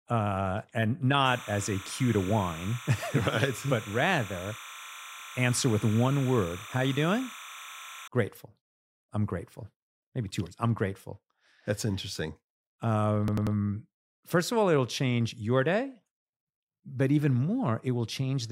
uh, and not as a cue to whine, right? but rather answer with one word, how you doing? grateful. I'm grateful. Maybe two words. I'm grateful. That's interesting. Um, first of all, it'll change your day, but even more, it will change the